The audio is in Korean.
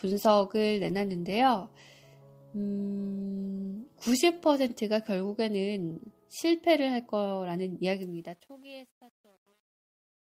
분석을 내놨는데요. 음, 90%가 결국에는 실패를 할 거라는 이야기입니다. 초기의 스타트업은 실패를 할